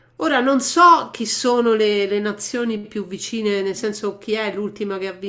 ora non so chi sono le, le nazioni più vicine, nel senso chi è l'ultima che ha